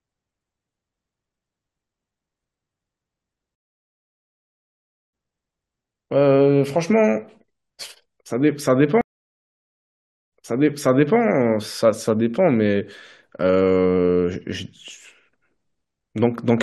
Euh, franchement, ça, dé- ça dépend, ça, ça dépend, mais euh, je- je- donc dans